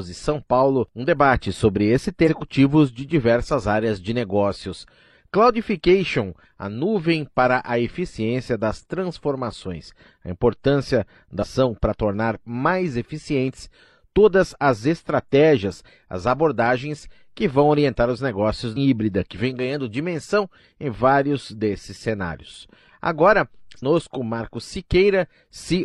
São Paulo, um debate sobre esse tema executivos de diversas áreas de negócios. Cloudification, a nuvem para a eficiência das transformações, a importância da orquestração para tornar mais eficientes todas as estratégias, as abordagens que vão orientar os negócios híbrida, que vem ganhando dimensão em vários desses cenários. Agora conosco Marcos Siqueira,